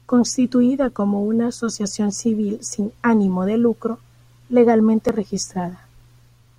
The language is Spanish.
Constituida como una asociación civil sin ánimo de lucro, legalmente registrada.